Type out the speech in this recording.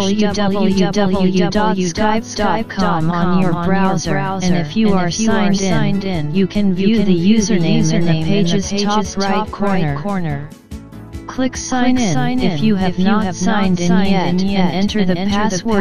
www.skype.com on your browser and if you are signed in, you can view the username in the page's top right corner. Click sign in if you have not signed in yet and enter the